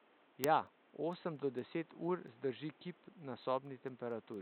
Ja, osem do deset ur zdrži kip na sobni temperaturi.